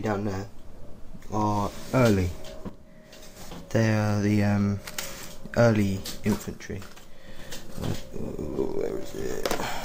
down there are early. They are the um, early infantry. Where is it?